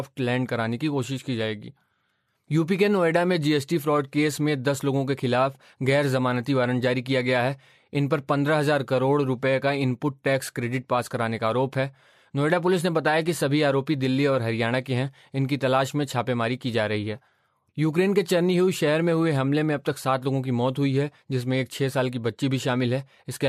land कराने की कोशिश की जाएगी यूपी के नोएडा में जीएसटी फ्रॉड केस में दस लोगों के खिलाफ गैर जमानती वारंट जारी किया गया है इन पर पंद्रह हजार करोड़ रुपए का इनपुट टैक्स क्रेडिट पास कराने का आरोप है नोएडा पुलिस ने बताया कि सभी आरोपी दिल्ली और हरियाणा के हैं इनकी तलाश में छापेमारी की जा रही है यूक्रेन के चरनीहू शहर में हुए हमले में अब तक सात लोगों की मौत हुई है जिसमें एक छह साल की बच्ची भी शामिल है इसके